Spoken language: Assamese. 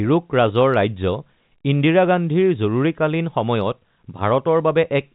হিৰোক ৰাজৰ ৰাজ্য, ইন্দিৰা গান্ধীৰ জৰুৰীকালীন সময়ত ভাৰতৰ বাবে এক